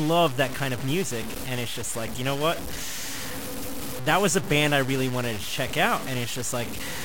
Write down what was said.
love that kind of music, and it's just like you know what, that was a band I really wanted to check out, and it's just like